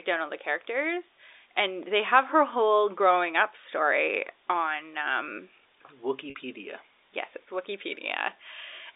down all the characters, and they have her whole growing up story on um Wikipedia. Yes, it's Wikipedia.